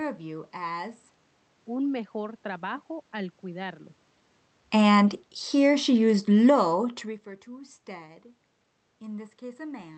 of you as un mejor trabajo al cuidarlo. And here she used lo to refer to usted, in this case a man,